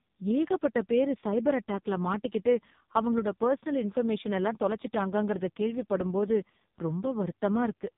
ஏகப்பட்ட பேரு சைபர் அட்டாக்ல மாட்டிக்கிட்டு அவங்களோட பர்சனல் இன்ஃபர்மேஷன் எல்லாம் தொலைச்சுட்டாங்கங்கறத கேள்விப்படும் போது ரொம்ப வருத்தமா இருக்கு.